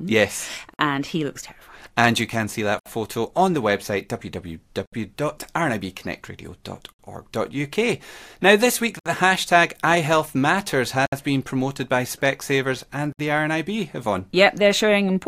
Yes. And he looks terrified. And you can see that photo on the website www.rnibconnectradio.org.uk. Now, this week, the hashtag EyeHealthMatters has been promoted by Specsavers and the RNIB, Yvonne. Yep, they're sharing